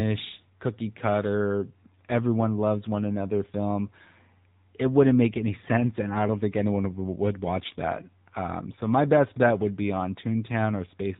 cookie cutter everyone loves one another film it wouldn't make any sense and i don't think anyone would watch that um, so my best bet would be on toontown or space